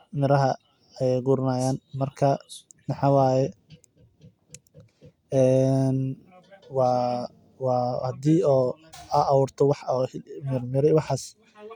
miraha aya quranayan marka maxaa wayee, een waa waa xadhi oo a awurto wax mira iyo waxas